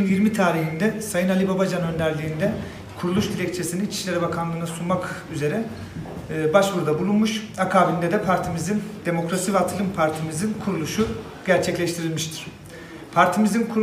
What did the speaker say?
2020 tarihinde Sayın Ali Babacan önderliğinde kuruluş dilekçesini İçişleri Bakanlığı'na sunmak üzere e, başvuruda bulunmuş. Akabinde de partimizin, Demokrasi ve Atılım Partimizin kuruluşu gerçekleştirilmiştir. Partimizin